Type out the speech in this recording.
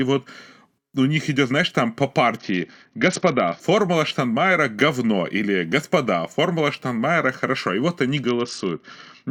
вот у них идет, знаешь, там по партии «Господа, формула Штанмайера – говно» или «Господа, формула Штанмайера – хорошо». И вот они голосуют.